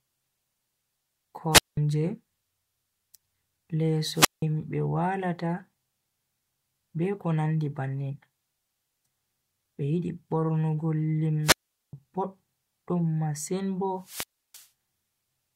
koromje, leso himbe walata be ko nandi bannin. Be yidi bornugo limse boddum masin bo